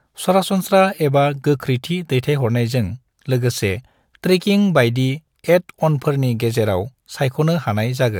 सरासनस्रा एबा गोख्रैथि दैथाइहरनायजों लोगोसे ट्रेकिं बायदि एड-अनफोरनि गेजेराव सायख'नो हानाय जागोन।